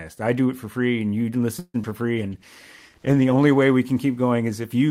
I do it for free, and you listen for free. And and the only way we can keep going is if you